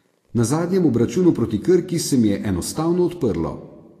Na zadnjem obračunu proti Krki se mi je enostavno odprlo.